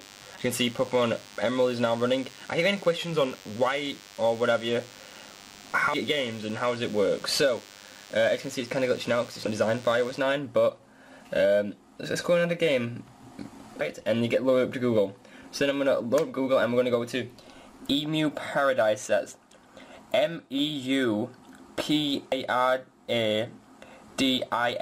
you can see, Pokemon Emerald is now running. I have any questions on why or whatever, how you get games and how does it work? So, uh, as you can see, it's kind of glitching out because it's not designed for iOS 9, but um, let's go another game. right and you get loaded up to Google. So then I'm going to load up Google and we're going to go to Emu Paradise. That's M-E-U P-A-R a D I